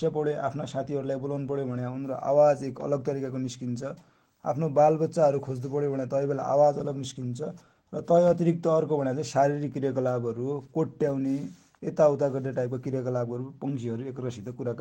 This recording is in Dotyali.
पर्यो आफ्ना साथिहरु लाइ बोलौनुपर्यो भण्या उनरो आवाज एक तरिकाको निस्कन्छ । आफ्ना बालबच्चाहरु खोज्दु पर्यो भन्या तै बेला आवाज अलग निस्कन्छ, अनि तै अतरिक्त अर्को भनेको चाइ सारिरिस क्रियकलप हरु कोट्ट्याउने यता उता गर्बटि पन्छि हरु एक अर्का सित कुराकानि